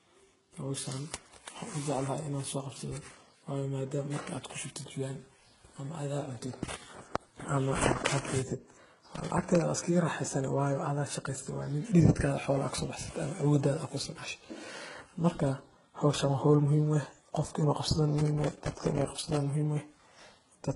loo furo, loo qalajiyo, loona keydiyo si aysan u qabsan caaryo, cayayaan ama inay waxyeello gaarto. Inta badan galleyda la goostay ayaa lagu furaa goob bannaan ama dhul sare ah oo qoraxdu gaarto, halkaas oo loo fidiyo si ay si fiican u qalasho. Qalajinta kaddib, waxaa loo diyaariyaa in loo isticmaalo cunto ahaan, la iibiyo suuqyada